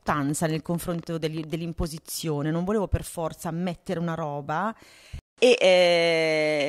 riluttanza nel confronto degli, dell'imposizione, non volevo per forza mettere una roba e eh,